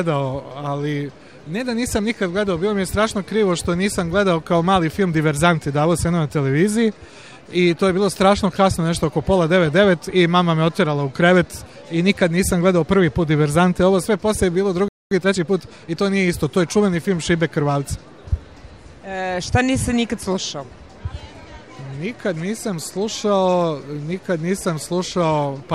gledao, ali ne da nisam nikad gledao, bilo mi je strašno krivo što nisam gledao kao mali film Diverzanti, davo se na televiziji i to je bilo strašno kasno, nešto oko pola 9-9 i mama me otjerala u krevet i nikad nisam gledao prvi put Diverzante, ovo sve posle je bilo drugi, treći put i to nije isto, to je čuveni film Šibe Krvavca. E, šta nisi nikad slušao? Nikad nisam slušao, nikad nisam slušao, pa